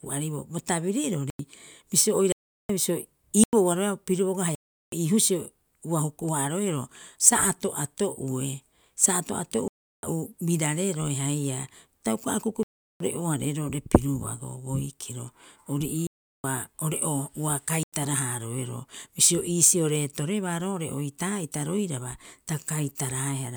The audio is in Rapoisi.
pu'ariboo. Bo tabirirori bisio oirare'uiaa bisio iiboo ua roeaa pirubago haia ii husio ua huku- hararoeroo, sa ato'ato'ue birareroe haia. Ta uka akukupita ore'oo- hareroo roo'ore pirubago, boikiro, ori ii'aa ua ore'oo ua kaitara- haaroeroo. Bisio iisio reetorebaa oitaa'ita roiraba ta kaitaraehara,